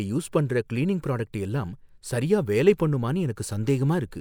Use பண்ற cleaning product எல்லாம் சரியா வேலை பண்ணுமான்னு எனக்கு சந்தேகமா இருக்கு.